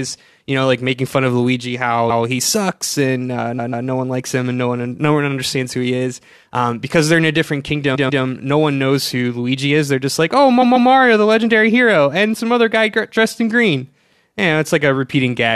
you know like making fun of Luigi how he sucks and uh, no one likes him and no one no one understands who he is um, because they're in a different kingdom. No one knows who Luigi is. They're just like, oh, Mario, the legendary hero, and some other guy dressed in green. Yeah, it's like a repeating gag.